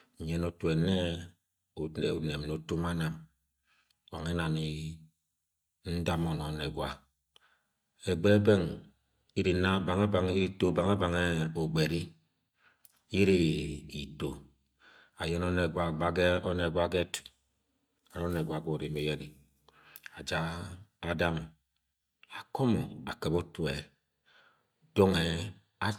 utu-e-n- uplaʅ unẹbni utu ma nam ulangẹ ẹna ni ṇdamọ na ọnẹgwa ẹgbẹ bẹng iri ina iri ito banga bangẹ ugbẹri ye iri ito aye ọnẹgwa mgba gẹ ẹtu ani ọnẹgwa gwa urimi yẹ ni aja ada azọ akọmọ akɨb utu- e- e dọng